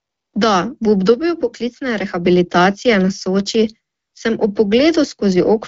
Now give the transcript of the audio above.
Da, v obdobju poklicne rehabilitacije na Soči sem ob pogledu skozi